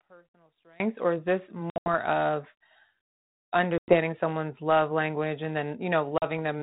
personal strengths or is this more of understanding someone's love language and then, you know, loving them in